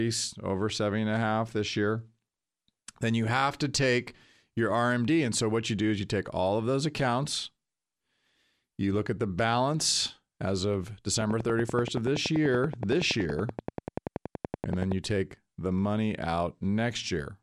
over 70 and a half this year, then you have to take your RMD. And so what you do is you take all of those accounts, you look at the balance as of December 31st of this year, this year, and then you take the money out next year.